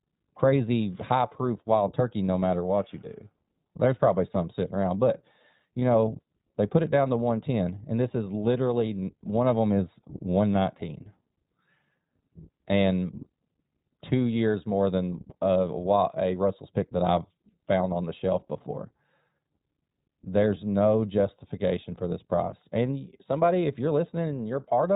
crazy high proof wild turkey no matter what you do. There's probably some sitting around, but you know, they put it down to 110 and this is literally one of them is 119. And 2 years more than a, a Russell's pick that I've found on the shelf before there's no justification for this price. And somebody, if you're listening and you're part